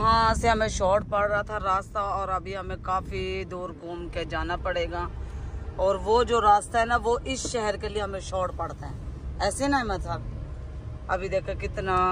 यहाँ से हमें शॉर्ट पड़ रहा था रास्ता और अभी हमें काफ़ी दूर घूम के जाना पड़ेगा और वो जो रास्ता है ना वो इस शहर के लिए हमें शॉर्ट पड़ता है ऐसे ना मतलब अभी देखा कितना